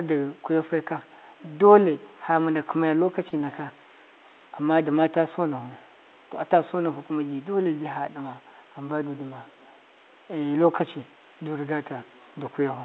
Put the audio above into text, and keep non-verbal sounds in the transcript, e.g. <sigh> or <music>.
dɨ kuyafe ka dole fa mina kimaya lokaci maka ama dima ta sonatu to ata so mafu ji dole ji fa dimau hamba du dima <hesitation> lokaci du rigata di kuyafu,